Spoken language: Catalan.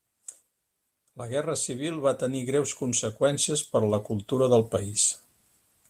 La Guerra Civil va tenir greus conseqüències per a la cultura del país.